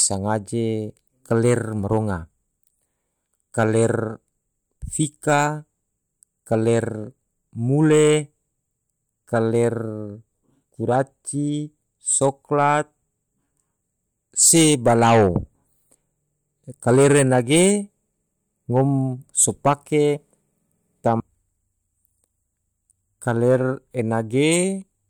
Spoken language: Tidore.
sangaje kler ma ronga, kaler fika, kaler mule, kaler kuraci, soklat, se balao, kaler nage ngom so pake tam kaler enage